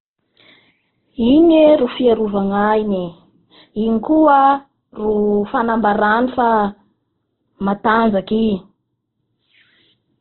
Igne ro fiarova gnainy! igny koa ro fanambarany fa matanjaky i.